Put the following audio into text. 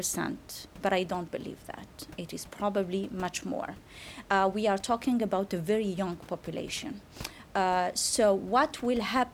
11%, but I don't believe that. It is probably much more. Uh, we are talking about a very young population. Uh, so, what will